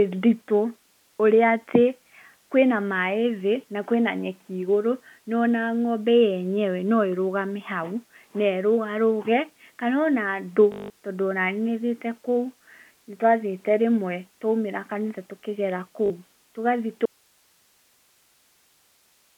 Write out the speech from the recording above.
ĩnditũ, ũrĩa atĩ kwĩna maaĩ thĩ, na kwĩna nyeki igũrũ, na ona ng'ombe yenyewe noĩrũgame hau na ĩrũgarũge, kana ona andũ, tondũ onaniĩ nĩthiĩte kũu, nĩndathiĩte rĩmwe, twauma kanitha tũkĩgera kũu, tũgathiĩ